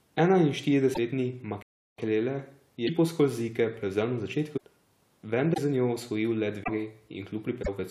Enainštiridesetletni Makelele je ekipo s Korzike prevzel na začetku vendar z njo osvojil le zmagi in klub pripeljal v